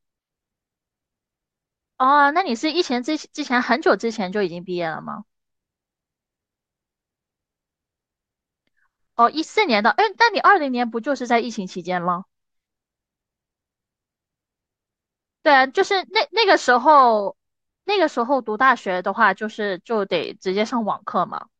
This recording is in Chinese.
哦，那你是疫情之之前很久之前就已经毕业了吗？哦，一四年的，哎，那你二零年不就是在疫情期间吗？对啊，就是那那个时候，那个时候读大学的话，就是就得直接上网课嘛。